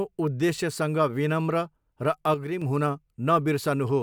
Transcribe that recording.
उद्देश्यसँग विनम्र र अग्रिम हुन नबिर्सनुहोस्।